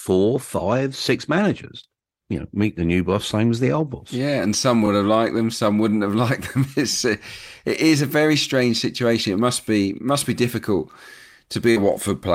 four, five, six managers you know, meet the new boss, same as the old boss. Yeah, and some would have liked them, some wouldn't have liked them. It's a, uh, it is a very strange situation. It must be must be difficult to be a Watford